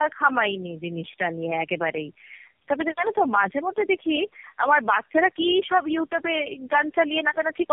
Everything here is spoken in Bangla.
ঘামাইনি জিনিসটা নিয়ে একেবারেই তবে জানো তো মাঝে মধ্যে দেখি আমার বাচ্চারা কি সব ইউটিউবে গান চালিয়ে নাচানাচি